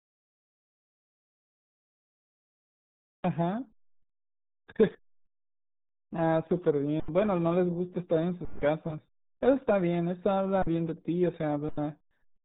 Ajá. Ah, súper bien. Bueno, no les gusta estar en sus casas. Eso está bien, eso habla bien de ti, o sea, habla